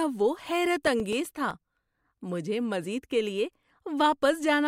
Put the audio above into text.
تنوع حیرت انگیز تھا! مجھے مزید کے لیے واپس جانا